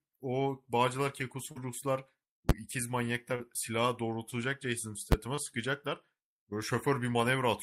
o Bağcılar, Kekosu, Ruslar, bu ikiz manyaklar silahı doğrultulacak Jason Statham'a sıkacaklar. Böyle şoför bir manevra